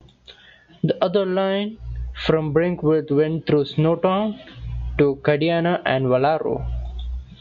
The other line from Brinkworth went through Snowtown to Kadina and Wallaroo.